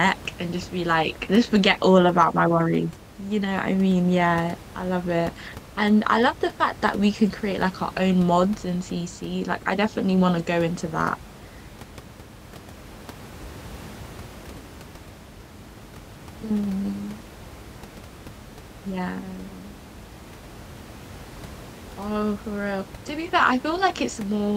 sec and just be like, just forget all about my worries. You know what I mean? Yeah, I love it. And I love the fact that we can create like our own mods in CC. Like, I definitely want to go into that. Mm, yeah. Oh, for real. To be fair, I feel like it's more